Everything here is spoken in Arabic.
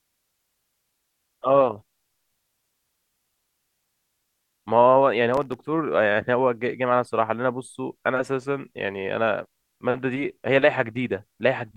اه ما هو يعني هو الدكتور يعني هو جه جه معانا الصراحه لنا بصوا انا اساسا يعني انا الماده دي هي لائحه جديده لائحه جديده